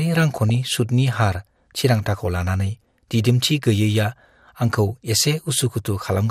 रांख'नि सुतनि हार थिरांथाखौ लानानै दिदोमथि गैयैआ आंखौ एसे उसु-खुथु